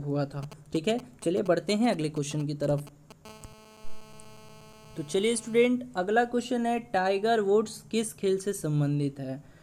हुआ था ठीक है चलिए बढ़ते हैं अगले क्वेश्चन की तरफ तो चलिए स्टूडेंट अगला क्वेश्चन है टाइगर वुड्स किस खेल से संबंधित है